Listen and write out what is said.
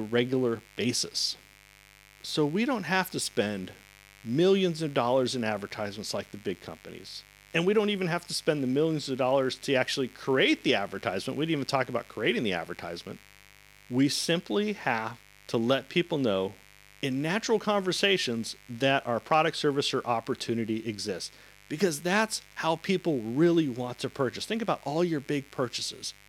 regular basis. So we don't have to spend millions of dollars in advertisements like the big companies. And we don't even have to spend the millions of dollars to actually create the advertisement. We didn't even talk about creating the advertisement. We simply have to let people know in natural conversations that our product, service, or opportunity exists because that's how people really want to purchase. Think about all your big purchases.